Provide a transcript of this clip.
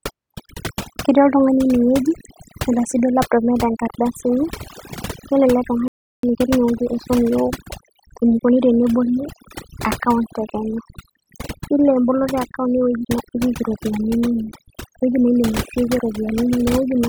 Ketii oltung'ani ene wueji neeta sii duo laptop neeta nkardasini, iyiolo ele tung'ani keti inewueji aisom iyiok enikuoni teneboli akaunt te Kenya. Iyiolo emboloto e akaunt naa ewoji nipik iropiani inonok. Ewoji niidim aisavei iropiani inonok, ewoji